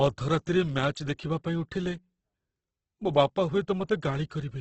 ଅଧରାତିରେ match ଦେଖିବା ପାଇଁ ଉଠିଲେ, ମୋ ବାପା ହୁଏତ ମତେ ଗାଳି କରିବେ ।